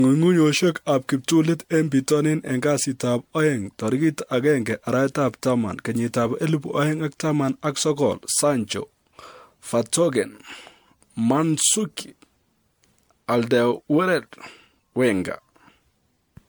Kong'ung'unyosiek ab kiptulit en bitonin en kasitab aeng 01/10/2019: Sancho, Vertonghen, Mandzukic, Alderweireld, Wenger